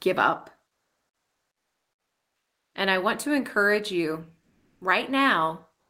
give up. And I want to encourage you right now